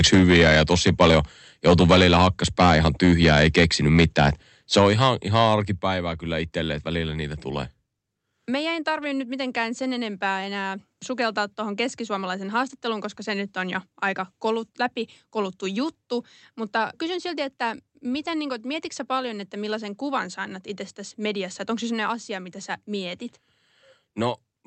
hyviä ja tosi paljon joutuu välillä hakkas pää ihan tyhjää, ei keksinyt mitään. Et se on ihan, ihan arkipäivää kyllä itselle, että välillä niitä tulee. Me ei tarvi nyt mitenkään sen enempää enää sukeltaa tuohon keskisuomalaisen haastatteluun, koska se nyt on jo aika kolut, läpi koluttu juttu. Mutta kysyn silti, että miten, niin kuin, että mietitkö sä paljon, että millaisen kuvan sä annat itsestäsi mediassa? Että onko se sellainen asia, mitä sä mietit? No,